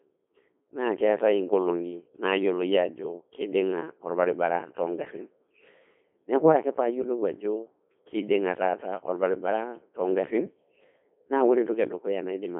naa keetai inkolong'i naayioloi aajo keiding'a olbaribara toongarrin. Neeku ore ake paayiolou ajo keiding'a taata olbaribara toongarrin, naa ore entoki edukuya naidim